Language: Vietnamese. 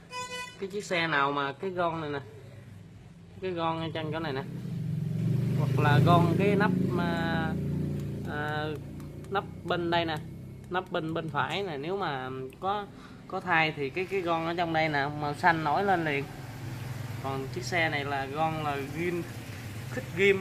cái chiếc xe nào mà cái gon này nè cái gon ngay chân chỗ này nè hoặc là gon cái nắp mà à, nắp bên đây nè nắp bên bên phải này nếu mà có có thai thì cái cái gòn ở trong đây nè màu xanh nổi lên liền còn chiếc xe này là gòn là ghim khích ghim